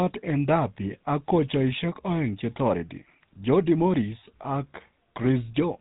en Derby ak kochisiekyik aeng che toreti, Jody Morris ak Chris Jones